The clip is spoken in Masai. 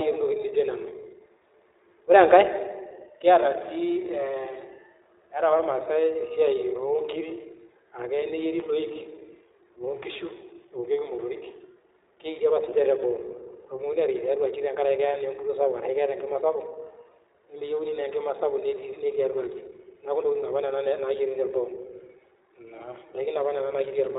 eyieri etaa apa irmaasai esiai oo nkiri akeya neyieri eloik loo nkishu ayierie emotorik nemeyieri tiatua aji amu keeta empuruo ashu Enkima sapuk neeku enyokitin apa nena nayieri teboo edaiki apa ormaasai Nena